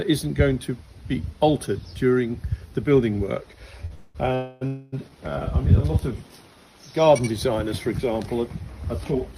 isn't going to be altered during the building work. And uh, I mean, a lot of garden designers, for example, are, are taught